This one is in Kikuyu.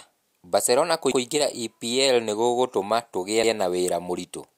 Barcelona kũingĩra EPL nĩ gũgũtũma tũgĩe na wĩra mũritũ